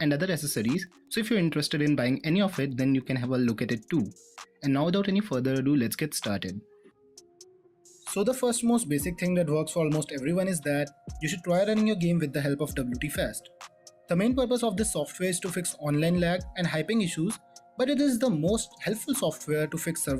and other accessories so if you're interested in buying any of it then you can have a look at it too. And now without any further ado let's get started. So the first most basic thing that works for almost everyone is that you should try running your game with the help of WTFast. The main purpose of this software is to fix online lag and high ping issues but it is the most helpful software to fix server